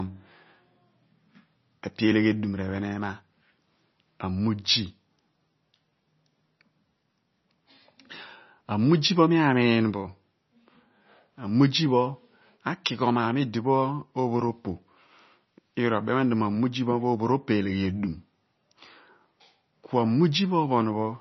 epe eley hedum r ephen ehma amuzi amuzi pho akigb maam idipho ophoropo yoor r'obem ghan iduon mo amuzi pho po ophoropo eleghedum ku amuzi pho phon pho